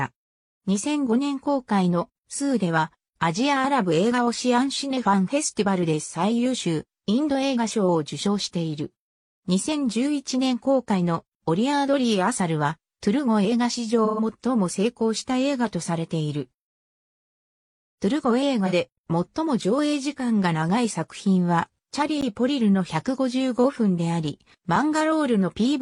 た。2005年公開のスーでは、アジアアラブ映画オシアンシネファンフェスティバルで最優秀、インド映画賞を受賞している。2011年公開のオリアードリー・アサルは、トゥルゴ映画史上最も成功した映画とされている。トゥルゴ映画で最も上映時間が長い作品は、チャリー・ポリルの155分であり、マンガロールの